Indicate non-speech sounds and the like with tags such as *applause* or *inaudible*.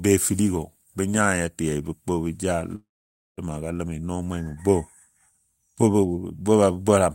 be fəligo bə nya a tiyai bə ku bə ja, ləma ləmi *noise* nɔɔ mwemo bo, bo ba bə bolam